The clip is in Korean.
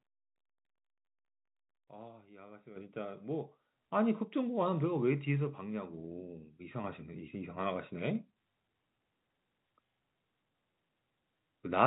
아, 이 아가씨가 진짜 뭐 아니 급전공 안 하면 내가 왜 뒤에서 박냐고 이상하시네 이- 이상한 아가씨네.